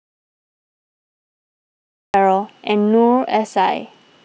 Farrell and Noor S I